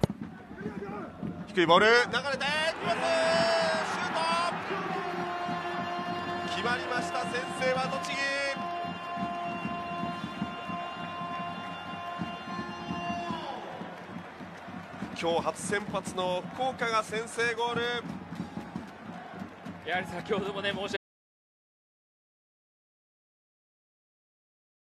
低いボール流れてきますシュート決まりました先制は栃木今日初先発の福岡が先制ゴールやはり先ほどもね申し上